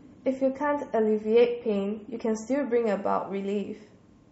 if you can't alleviate pain you can still bring about relief